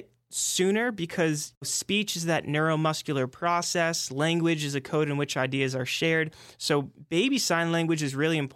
sooner because speech is that neuromuscular process, language is a code in which ideas are shared. So baby sign language is really